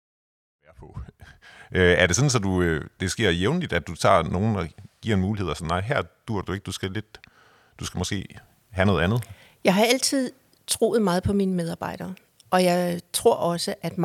ikke kan finde ud af at være på. Øh, er det sådan, at du, øh, det sker jævnligt, at du tager nogen og giver en mulighed, og sådan, nej, her dur du ikke, du skal lidt, du skal måske have noget andet? Jeg har altid troet meget på mine medarbejdere, og jeg tror også, at